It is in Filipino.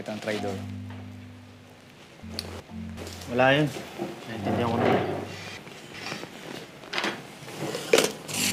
kitang traidor. Wala yun. Naintindihan ko na.